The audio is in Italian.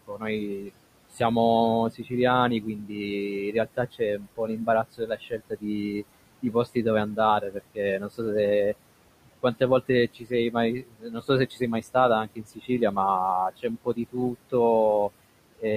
Ecco, noi siamo siciliani, quindi in realtà c'è un po' l'imbarazzo della scelta di, di posti dove andare, perché non so se quante volte ci sei mai, non so se ci sei mai stata anche in Sicilia, ma c'è un po' di tutto.